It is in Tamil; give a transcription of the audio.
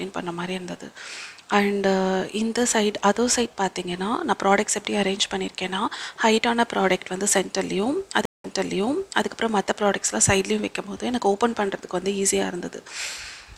பண்ண மாதிரி இருந்தது அண்டு இந்த சைட் அதர் சைட் பார்த்தீங்கன்னா நான் ப்ராடக்ட்ஸ் எப்படி அரேஞ்ச் பண்ணியிருக்கேன்னா ஹைட்டான ப்ராடக்ட் வந்து சென்டர்லேயும் அதுக்கப்புறம் மற்ற ப்ராடக்ட்ஸ்லாம் சைட்லேயும் வைக்கும் போது எனக்கு ஓப்பன் பண்ணுறதுக்கு வந்து ஈஸியாக இருந்தது